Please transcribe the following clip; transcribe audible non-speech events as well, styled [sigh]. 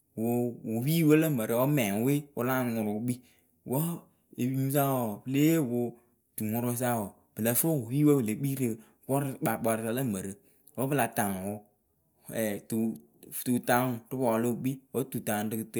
wʊ piiwe lǝ mǝrɨ wǝ mɛŋwe wɨ láa ŋʊrʊ wɨ kpii wǝ enyipǝ sa wɔɔ pɨle yee wɨ tuŋʊrʊsa wɔɔ pɨlǝ fɨ wʊ piiwe pɩle kpii rɨ vɔrǝ kpaakparɨ sa lǝ mǝrǝ wǝ pɨla taŋwʊ. [hesitation] tu tutaŋwʊ rɨ pɔlʊ wɨ kpii, wɨ tutaŋwʊ rɨ kɨtɨɨlɨkǝ